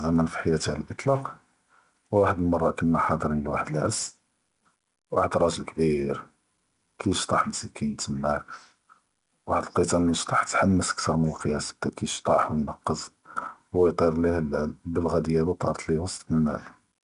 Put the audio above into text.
ז’עמה פ ח’ייאתי עלא אלאתלאק הוא וחד אלמרה כנא ח’אדרין לוחד אלערס, וחד אלר’ג’ל כ’באר כישתח מסיקין תמאק תח’מס כתר מן אלק’יאס, בדא כישתח ו ינק’ז ו יתיר ליה אלבלגה דיאלו, ת’ארת ליה ווסט אלאנס,